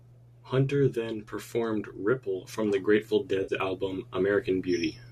Hunter then performed "Ripple" from the Grateful Dead's album "American Beauty".